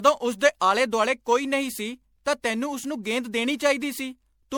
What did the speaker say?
ਜਦੋਂ ਉਸ ਦੇ ਆਲੇ ਦੁਆਲੇ ਕੋਈ ਨਹੀਂ ਸੀ ਤਾਂ ਤੈਨੂੰ ਉਸ ਨੂੰ ਗੇਂਦ ਦੇਣੀ ਚਾਹੀਦੀ ਸੀ। ਤੂੰ